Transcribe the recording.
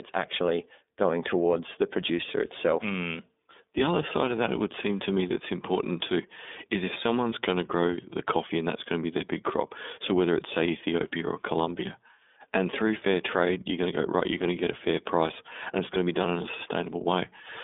it's actually going towards the producer itself mm. The other side of that, it would seem to me that's important too, is if someone's going to grow the coffee and that's going to be their big crop. So whether it's say Ethiopia or Colombia, and through fair trade, you're going to go, right, you're going to get a fair price and it's going to be done in a sustainable way.